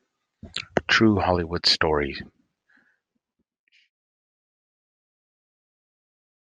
True Hollywood Story"'s show on "Home Improvement".